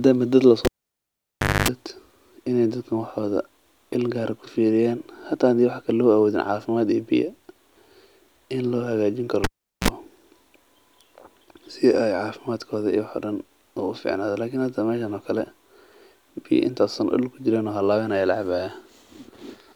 dadka lasoo inaay dadka il gaar ah kufiriyaan oo xitaa biya nadiif ah siiyan.